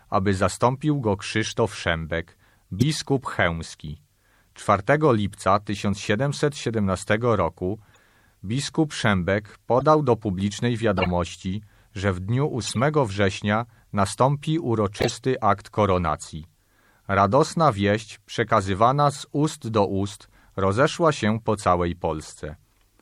aby zastąpił go Krzysztof Szembek, biskup chełmski. 4 lipca 1717 roku biskup Szembek podał do publicznej wiadomości, że w dniu 8 września nastąpi uroczysty akt koronacji. Radosna wieść, przekazywana z ust do ust, rozeszła się po całej Polsce.